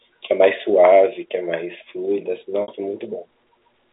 que é mais suave, que é mais fluida. assim, Nossa, muito bom.